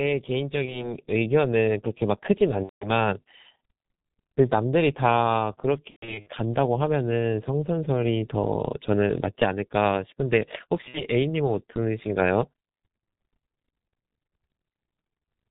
개인적인 의견은 그렇게 막 크진 않지만 그 남들이 다 그렇게 간다고 하면은 성선설이 더 저는 맞지 않을까 싶은데 혹시 A님은 어떠신가요?